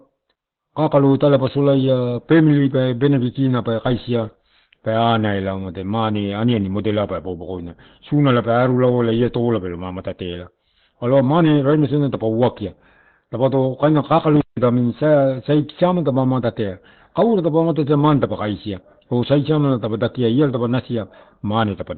kakalo ita ela pa solaia pemili pe benepitina pe kaisi pe ana ela, muatae mane benepitina pe kaisi pe ana ela, mutae mane aniani modelai pa boboko eu sunata pa arulalau ela akomala ia topolai pe lo mamata ela. Elai mane raremai sodina taupe uakia. Kaina dapo kakaloisada amini sai siamela tadapa amataea, kaura tapa amataea mane pa kaisi o. Sai siamela, taupa dakia o iala taupe nasia mane dapa